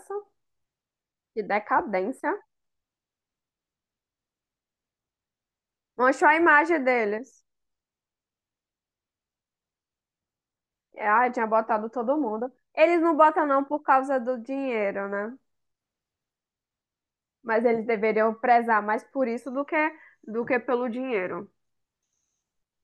Que decadência. Manchou a imagem deles. Ah, tinha botado todo mundo. Eles não botam não por causa do dinheiro, né? Mas eles deveriam prezar mais por isso do que, do que pelo dinheiro.